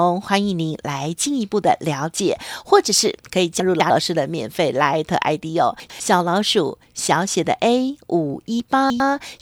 容欢迎您来进一步的了解，或者是可以加入老师的免费莱特 ID 哦，小老鼠小写的 A 五一八，